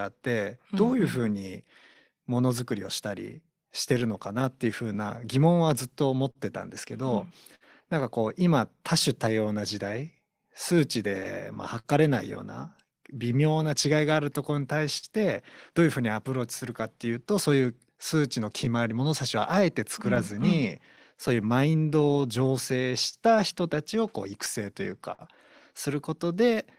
あってどういうふうにものづくりをしたりしてるのかなっていうふうな疑問はずっと思ってたんですけど、うん、なんかこう今多種多様な時代数値でまあ測れないような微妙な違いがあるところに対してどういうふうにアプローチするかっていうとそういう数値の決まり物差しはあえて作らずに、うんうん、そういうマインドを醸成した人たちをこう育成というかすることで